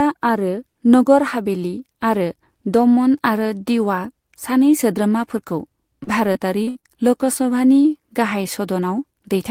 आरो नगर हाभेलि आरो दमन आरो दिउआ सानै सोद्रोमाफोरखौ भारतारि ल'क सभानि गाहाइ सदनाव